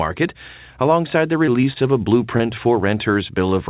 market alongside the release of a blueprint for renters' Bill of